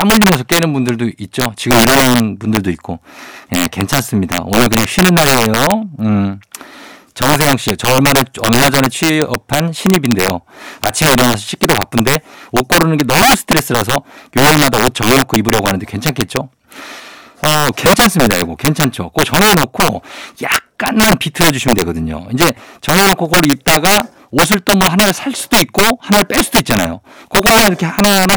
땀 흘리면서 깨는 분들도 있죠. 지금 일어나는 분들도 있고. 예, 괜찮습니다. 오늘 그냥 쉬는 날이에요. 음. 정세영 씨, 저 얼마, 얼마 전에 취업한 신입인데요. 아침에 일어나서 씻기도 바쁜데 옷 고르는 게 너무 스트레스라서 요일마다 옷 정해놓고 입으려고 하는데 괜찮겠죠? 어, 괜찮습니다. 이거 괜찮죠. 그거 정해놓고 약간만 비틀어 주시면 되거든요. 이제 정해놓고 그걸 입다가 옷을 또 뭐 하나를 살 수도 있고 하나를 뺄 수도 있잖아요. 그것만 이렇게 하나하나